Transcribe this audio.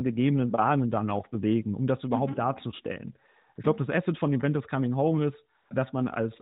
gegebenen Bahnen dann auch bewegen, um das überhaupt mhm. darzustellen. Ich glaube, das Asset von Event is Coming Home ist, dass man als,